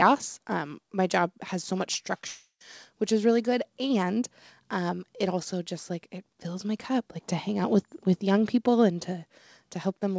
chaos, um, my job has so much structure, which is really good. And um, it also just like it fills my cup, like to hang out with with young people and to to help them